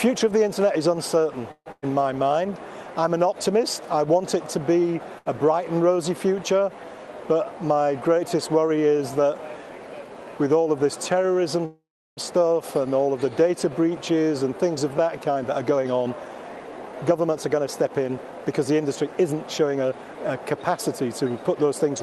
future of the internet is uncertain in my mind. I'm an optimist. I want it to be a bright and rosy future, but my greatest worry is that with all of this terrorism stuff and all of the data breaches and things of that kind that are going on, governments are going to step in because the industry isn't showing a, a capacity to put those things